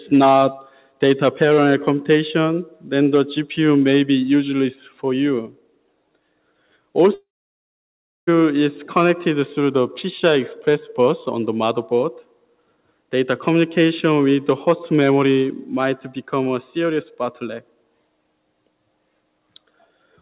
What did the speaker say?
not data parallel computation, then the GPU may be useless for you. Also, GPU is connected through the PCI Express bus on the motherboard, data communication with the host memory might become a serious bottleneck.